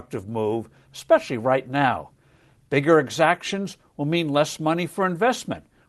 move, especially right now. Bigger exactions will mean less money for investment,